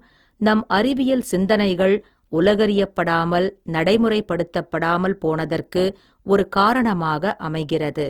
நம் அறிவியல் சிந்தனைகள், உலகறியப்படாமல், நடைமுறைப்படுத்தப்படாமல், போனதற்கு ஒரு காரணமாக அமைகிறது.